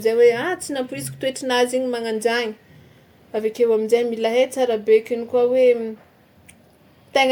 am'zay hoe: ah, tsy nampoiziko toetrinazy igny mana an-jany; avy akeo amin-jainy mila hay tsara be akeny koa hoe tena